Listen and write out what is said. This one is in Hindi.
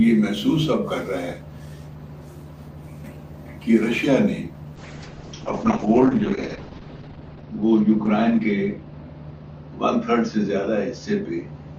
ये महसूस अब कर रहा है कि रशिया ने अपना होल्ड जो है वो यूक्रेन के वन थर्ड से ज़्यादा हिस्से पे